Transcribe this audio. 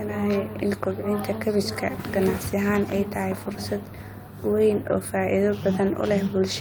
in kobcinta kaabajka ganacsi ahaan ay tahay fursad weyn oo faa'iido badan u leh bulshada